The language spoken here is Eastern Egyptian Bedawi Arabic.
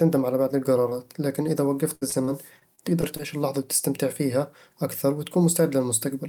تندم على بعض القرارات، لكن إذا وقفت الزمن، تقدر تعيش اللحظة وتستمتع فيها أكثر وتكون مستعد للمستقبل